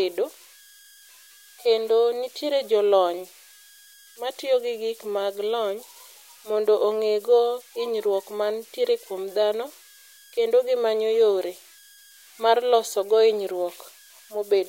kendo nitiere jolony matiyo gi gik mag lony mondo ong'ee go hinyruok mantiere kuom dhano kendo gimanyo yore mar losogo hinyruok mobedono.